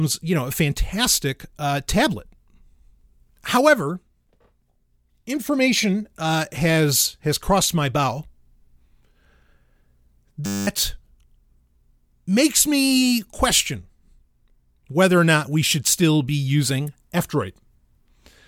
you know, a fantastic uh, tablet. However, information uh, has has crossed my bow that makes me question whether or not we should still be using F-Droid